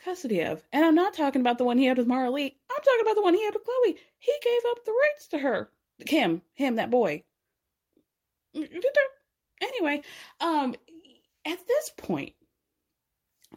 custody of, and I'm not talking about the one he had with Maralee. I'm talking about the one he had with Khloe. He gave up the rights to her, him, him, that boy. Mm, mm, mm, anyway, um, at this point,